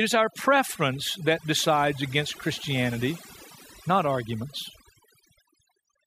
is our preference that decides against Christianity, not arguments.